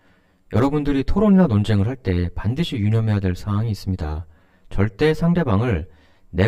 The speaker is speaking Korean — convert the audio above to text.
여러분들이 토론이나 논쟁을 할 때 반드시 유념해야 될 사항이 있습니다. 절대 상대방을 내가